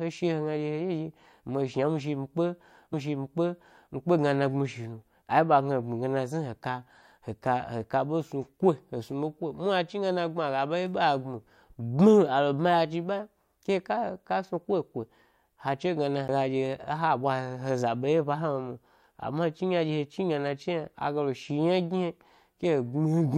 he shi’ o kpe hegna ɗye he ɗye mi shnami shi mi kpe mi kpe gnana gbmi shino, azhi ɓa gna he gbmi gnana zni he ka he ka, he ka he ka ɓe koe, muhni a chni gnana gbmi aga ɓa dye a gbmi bmilu-ale bma ya chi ba’ yna ke he ka he ka snu koe koe, ha chegna nah nan, hega dye ha ɓwa he za ɓe ye e ba hnalo mo, anma he chni gna dye he chni gnana che yna aga le shi yna gni ‘ yna ke he gbmi